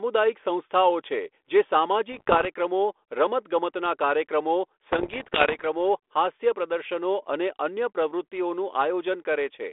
સામુદાયિક સંસ્થાઓ છે જે સામાજિક કાર્યક્રમો, રમતગમતના કાર્યક્રમો, સંગીત કાર્યક્રમો, હાસ્ય પ્રદર્શનો અને અન્ય પ્રવૃત્તિઓનું આયોજન કરે છે.